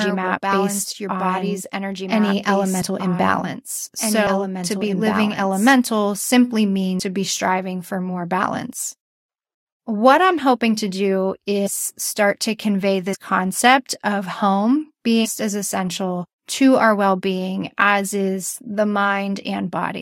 will balance your body's energy map based on any elemental imbalance. So, to be living elemental simply means to be striving for more balance. What I'm hoping to do is start to convey this concept of home being just as essential to our well being as is the mind and body.